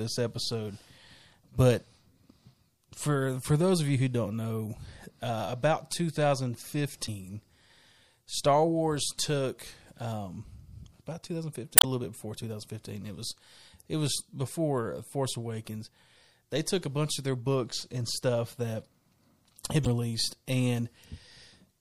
this episode, but for for those of you who don't know, uh, about 2015, Star Wars took um, about 2015, a little bit before 2015. It was it was before Force Awakens. They took a bunch of their books and stuff that had released and